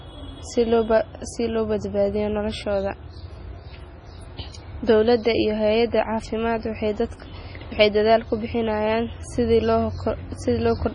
si loo badbaadiyo noloshooda. Dowladda iyo hay’adaha caafimaad waxay dadaal ku bixinayaan sidii loo